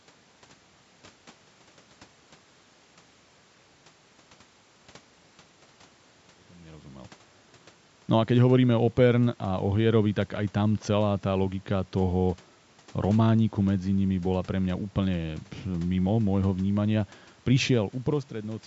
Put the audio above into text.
že to bolo zjednodušovanie, skákanie niekam len, aby nám to sedelo do príbehu a ja som jednoducho logike tých postav a toho deja potom nerozumel. No a keď hovoríme o Pern a o Hierovi, tak aj tam celá tá logika toho romániku medzi nimi bola pre mňa úplne mimo môjho vnímania prišiel uprostred noci,